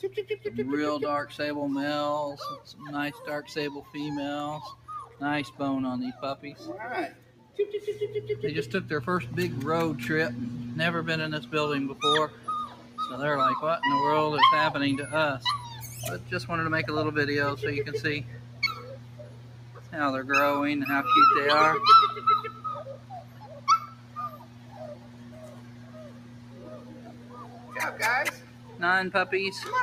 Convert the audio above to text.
Some real dark sable males, some nice dark sable females. Nice bone on these puppies. They just took their first big road trip. Never been in this building before. So they're like, what in the world is happening to us? But just wanted to make a little video so you can see how they're growing, and how cute they are. Good job, guys. Nine puppies. All